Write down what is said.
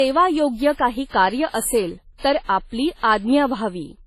सेवायोग्य कांही कार्य असेल तर आपली आज्ञा व्हावी.